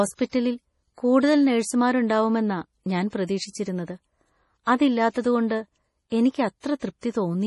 ഹോസ്പിറ്റലില്‍ കൂടുതൽ നഴ്സുമാർ ഉണ്ടാവുമെന്നാ ഞാൻ പ്രതീക്ഷിച്ചിരുന്നത് , അത് ഇല്ലാത്തത് കൊണ്ട് എനിക്ക് അത്ര തൃപ്തി തോന്നിയില്ല.